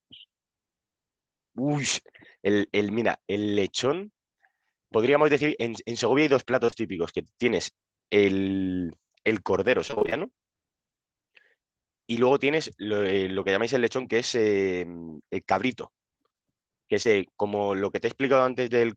Uy, el, el, mira, el lechón, podríamos decir, en, en Segovia hay dos platos típicos, que tienes el, el cordero segoviano y luego tienes lo, eh, lo que llamáis el lechón, que es eh, el cabrito, que es eh, como lo que te he explicado antes del